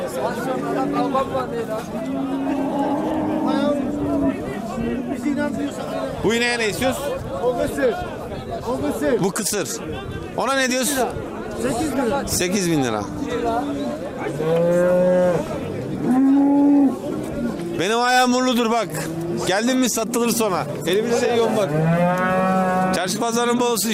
Bu yine ne istiyorsun? O kısır. O kısır. Bu kısır. Ona ne diyorsun? 8 lira. 8 bin lira. Benim ayağım murludur bak. Geldin mi satılır sonra. Elimde şey yok bak. Çarşı pazarın bol olsun